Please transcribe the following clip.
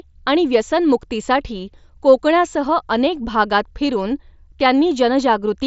आणि व्यसनमुक्तीसाठी कोकणासह अनेक भागांत फिरून त्यांनी जनजागृती